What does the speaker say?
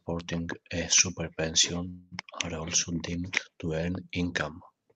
supporting a "super pension" are also deemed to earn income.